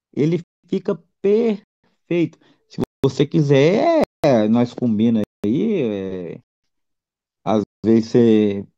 Ele fica perfeito. Se você quiser, nós combina aí. é, às vezes você,